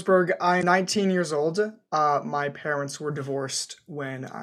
Herzberg. I 19 years old. Uh, my parents were divorced when I